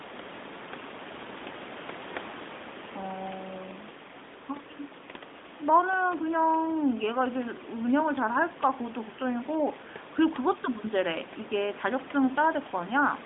어, 아, 나는 그냥 얘가 이제 운영을 잘 할까 그것도 걱정이고 그리고 그것도 문제래. 이게 자격증을 따야 될 거 아니야?